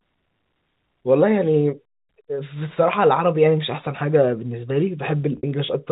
والله يعني في الصراحه العربي يعني مش احسن حاجه بالنسبه لي بحب الانجليش اكتر